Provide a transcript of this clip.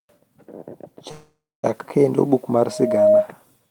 chak kendo buk mar sigana